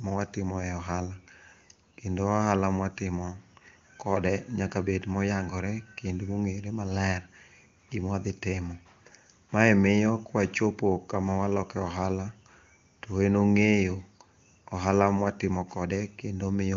mwatimo e ohala. Kendo ohala mwatimo kode nyaka bed moyangore kendo mong'ere maler gimwadhi timo. Mae miyo kwachopo kama waloke ohala to en ong'eyo ohala mwatimo kode kendo miyo